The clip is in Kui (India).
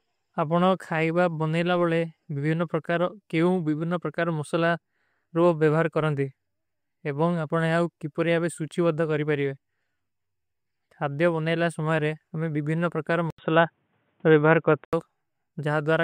ଅପନା ଖାଈବା ବନେଲା ବୋଲେ କେଊଂ ଵିଭୀନ ପ୍ରକାର ମସଲା ରୋ ଵିଭାର କରନେ ଦେ। ଏବଂଗ ଆପନା ଯାଓ କିପରେଯାଓ ସୁଚୀ ବଦ୍ଧା କରୀ ବାରୀ ହୈ। ଖାଈବା ବନେଲା ସୁମାରେ ଅମେ ଵିଭୀନ ପ୍ରକାର ମସଲା ରୋ ଵିଭାର କରତା ହୂଁ। ଜା ଦ୍ଵାରା